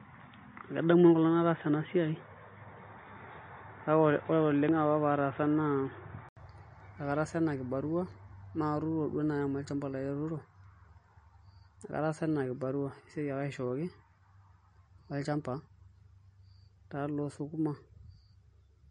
Kadamu enkolong nataasa enasiai kake oleng apa pataasa na kataasa ana kibarua na katuturo oleng amu olchamba lai atuturo, kataasa ana kibarua amu esiai ake aishooki lolchamba losukuna